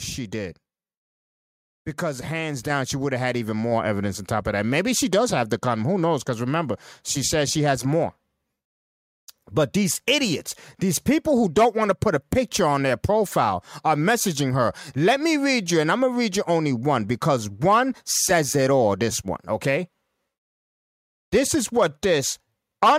she did because hands down she would have had even more evidence on top of that. Maybe she does have the condom. Who knows? Because remember, she says she has more. But these idiots, these people who don't want to put a picture on their profile, are messaging her. Let me read you, and I'm going to read you only one because one says it all. This one, okay? This is what this